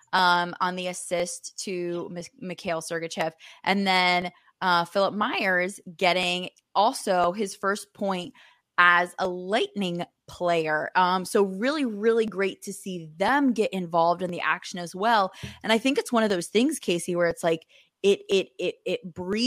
um, on the assist to M- Mikhail Sergachev, and then uh, Philippe Myers getting also his first point as a lightning player. Um, so really, really great to see them get involved in the action as well. And I think it's one of those things, Kasey, where it's like it it it it breeds